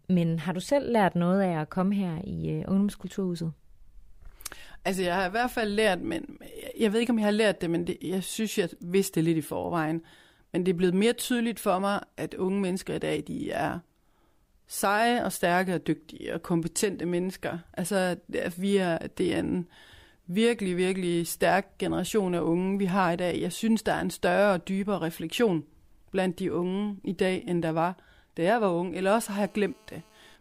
men har du selv lært noget af at komme her i øh, Ungdomskulturhuset? Altså, jeg har i hvert fald lært, men jeg ved ikke, om jeg har lært det, men det, jeg synes, jeg vidste det lidt i forvejen. Men det er blevet mere tydeligt for mig, at unge mennesker i dag, de er seje og stærke og dygtige og kompetente mennesker. Altså, vi er, det er en virkelig, virkelig stærk generation af unge, vi har i dag. Jeg synes, der er en større og dybere refleksion blandt de unge i dag, end der var, da jeg var ung. Eller også har jeg glemt det.